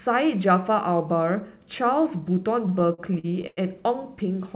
Syed Jaafar Albar Charles Burton Buckley and Ong Peng